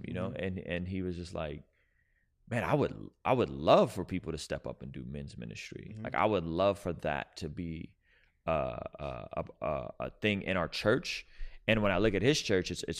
you know, mm-hmm. and and he was just like, Man, I would I would love for people to step up and do men's ministry. Mm-hmm. Like I would love for that to be uh, uh a, a, a thing in our church. And when I look at his church, it's it's